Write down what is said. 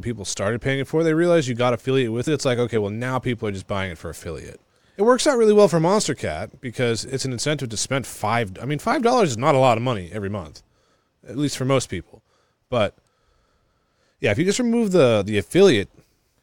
people started paying it for. They realized you got affiliate with it. It's like, okay, well now people are just buying it for affiliate. It works out really well for Monster Cat because it's an incentive to spend five. I mean, five dollars is not a lot of money every month, at least for most people. But yeah, if you just remove the the affiliate